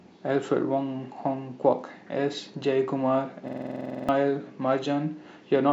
Alfred Wong Hong Kwok S Jayakumar Ismail Marjan YOU Are not